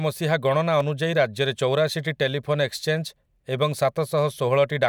ମସିହା ଗଣନା ଅନୁଯାୟୀ ରାଜ୍ୟରେ ଚଉରାଶିଟି ଟେଲିଫୋନ୍ ଏକ୍ସଚେଞ୍ଜ୍ ଏବଂ ସାତଶହଷୋହଳଟି